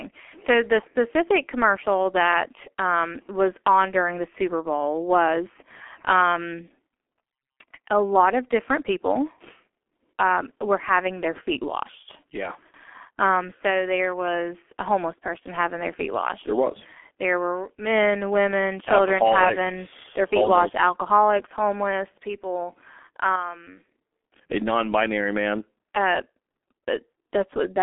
So the specific commercial that um, was on during the Super Bowl was um, a lot of different people um, were having their feet washed. Yeah. Um, so there was a homeless person having their feet washed. There was. There were men, women, children having their feet homeless. washed. Alcoholics, homeless people. Um, a non-binary man. Uh, but that's what